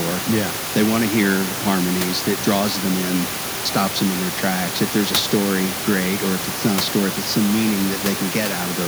for. Yeah, they want to hear harmonies that draws them in stops them in their tracks. If there's a story, great. Or if it's not a story, if it's some meaning that they can get out of those